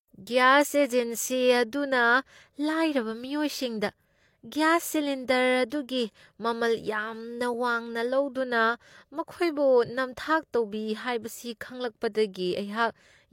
gas agency ꯑꯗꯨꯅ ꯂꯥꯏꯔꯕ ꯃꯤꯑꯣꯏꯁꯤꯡꯗ ꯒ꯭ꯌꯥꯁ ꯁꯤꯂꯤꯟꯗꯔ ꯑꯗꯨꯒꯤ ꯃꯃꯜ ꯌꯥꯝꯅ ꯋꯥꯡꯅ ꯂꯧꯗꯨꯅ ꯃꯈꯣꯏꯕꯨ ꯅꯝꯊꯥꯛ ꯇꯧꯕꯤ ꯍꯥꯏꯕꯁꯤ ꯈꯪꯂꯛꯄꯗꯒꯤ ꯑꯩꯍꯥꯛ